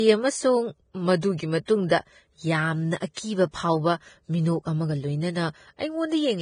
ꯑꯃꯁꯨꯡ ꯃꯗꯨꯒꯤ ꯃꯇꯨꯡꯗ ꯌꯥꯝꯅ ꯑꯀꯤꯕ ꯐꯥꯎꯕ ꯃꯤꯅꯣꯛ ꯑꯃꯒ ꯂꯣꯏꯅꯅ ꯑꯩꯉꯣꯟꯗ